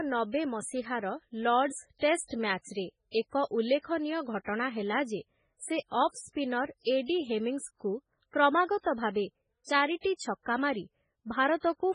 ନବେ ମସିହାର Lord's test ମ୍ୟାଚ୍‌ରେ ଏକ ଉଲ୍ଲେଖନୀୟ ଘଟଣା ହେଲା ଯେ ସେ ଅଫ୍-ସ୍ପିନର୍ ଏଡି ହେମିଙ୍ଗସ୍‌ଙ୍କୁ କ୍ରମାଗତ ଭାବେ ଚାରିଟି ଛକ୍କା ମାରି ଭାରତକୁ